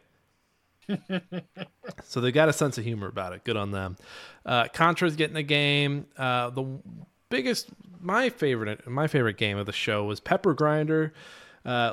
so they got a sense of humor about it. Good on them. Uh, Contra's getting a game. Uh, the biggest, my favorite, my favorite game of the show was Pepper Grinder. Uh,